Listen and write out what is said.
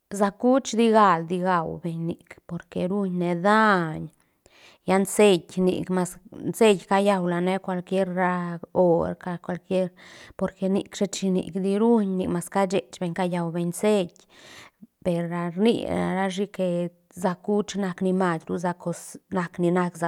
Sä kuch di galdi gau beñ nic porque ruñne daiñ lla ceit nic mas ceit callau lane cualquier ra- or ca- cual quier porque nic shet shi nic di ruñ nic mas casech beñ callau beñ ceit per ra rni rashi que sä kuch nac ni masru sa cos nac ni nac sä